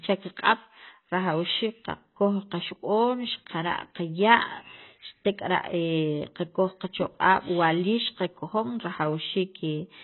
che qaq'ab' rajawxiik qakoj qaxib'on qaya' tek'ara' qakoj qachoq'a'b wa liix qakojon rajawxiik